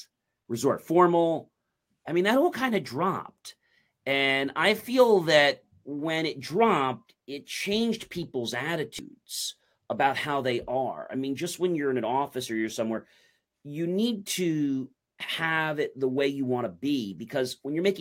resort formal. I mean, that all kind of dropped. And I feel that when it dropped, it changed people's attitudes about how they are. I mean, just when you're in an office or you're somewhere, you need to have it the way you want to be because when you're making